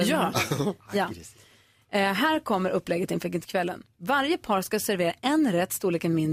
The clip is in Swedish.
den här? ja. Eh, här kommer upplägget inför kvällen. Varje par ska servera en rätt storleken mindre.